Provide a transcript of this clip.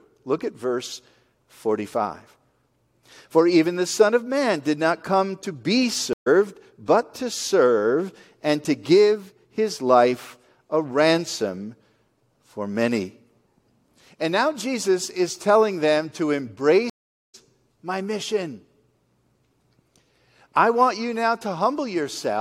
Look at verse 45. For even the Son of Man did not come to be served, but to serve and to give his life a ransom for many. And now Jesus is telling them to embrace my mission. I want you now to humble yourself